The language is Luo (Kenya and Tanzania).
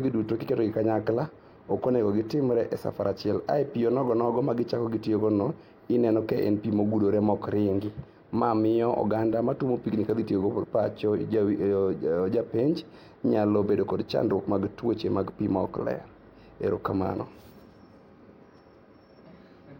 duto kiterogi kanyakla okonego gitimre e safar achiel ae pio nogonogo ma gichako gitio gono ineno ka en pii mogudore mokringi. Ma miyo oganda matuomo pigni kadhitiyogo kod pacho japenj nyalobedo kod chandruok mag tuoche mag pii maokler. Erokamano.